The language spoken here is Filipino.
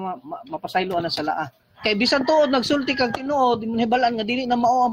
ma, ma, mapasaylo na sa laa. Kay bisan tuod nagsulti kag tinuod hibalan nga dili na mao ang